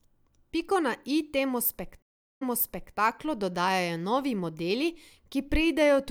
Piko na i temu spektaklu dodajajo novi modeli, ki pridejo